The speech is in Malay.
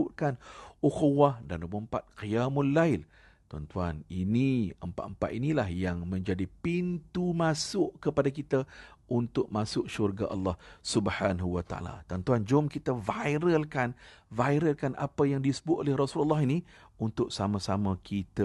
ukhuwah dan nombor empat, qiyamul lail. Tuan-tuan, ini empat-empat inilah yang menjadi pintu masuk kepada kita untuk masuk syurga Allah Subhanahu wa taala. Tuan-tuan, jom kita viralkan, viralkan apa yang disebut oleh Rasulullah ini untuk sama-sama kita